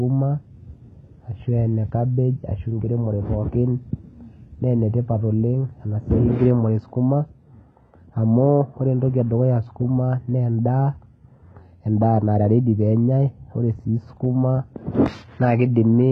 ekuma ashu ene cabbage ashu enkiremore pookin naa enetipat oleng ena siai enkiremore eskuma amu ore entoki edukuya skuma naa endaa endaa nara ready penyae ore sii skuma naa kidimi